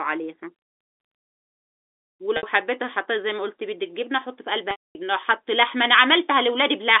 عليها ولو حبيت حطيت زي ما قلت بدك جبنة حط في قلبها جبنة حط لحمة أنا عملتها لأولادي